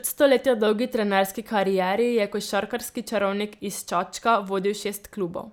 stoletja dolgi trenerski karieri je košarkarski čarovnik iz Čačka vodil šest klubov.